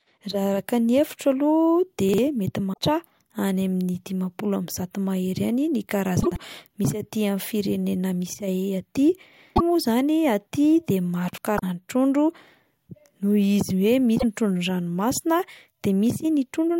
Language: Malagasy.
Raha araka ny hevitro aloha de mety mahatratra any amin'ny dimampolo amby zato mahery any ny karazana misy aty amin'ny firenena misy ahy aty moa izany aty de maro karazana ny trondro noho izy hoe misy ny trondron-dranomasina de misy ny